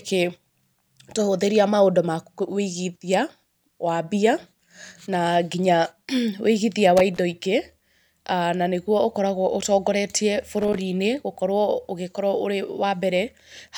ĩkĩtũhũthĩria maũndũ ma wĩigithia wa mbia na nginya wĩigithia wa indo ingĩ. Na nĩ guo ũkoragwo ũtongoretie bũrũri-inĩ gũkorwo ũgĩkorwo ũrĩ wa mbere,